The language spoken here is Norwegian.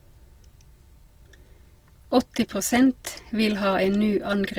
80 prosent vil ha en ny